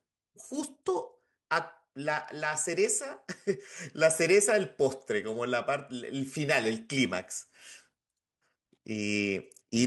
justo a la, la cereza, la cereza del postre, como la parte, el final, el clímax. Y, y